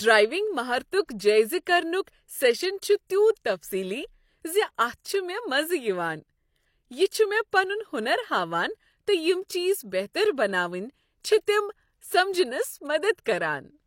Driving مہارتک جٲیزٕ کرنک سیشن چھ تیُوت تفصیلی ز اتھ چھ مےٚ مزٕ یوان۔ یہ چھ مےٚ پنن ہنر ہاوان تہٕ یم چیز بہتر بناوٕنۍ چھ تم سمجنس منز مدد کران۔